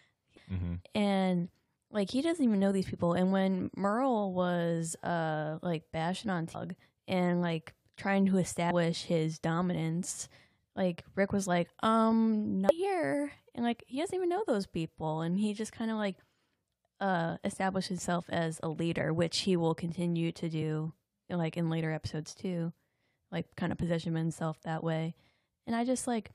Mm-hmm. And like he doesn't even know these people. And when Merle was uh like bashing on T Dog and like trying to establish his dominance, like Rick was like, um, not here. And like he doesn't even know those people. And he just kind of like uh, establish himself as a leader, which he will continue to do, like in later episodes too, like kind of position himself that way. And I just like,